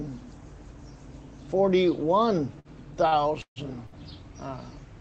41,000. Uh,